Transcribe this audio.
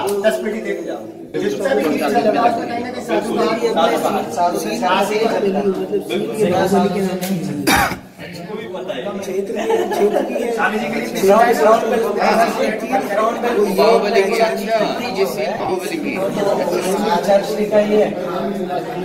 दस पेटी देते भी क्षेत्र क्षेत्र हाँ, हाँ, हाँ, की है बाहुबली की जैसे बाहुबली की आचार्य श्री का ये हेमचंद्र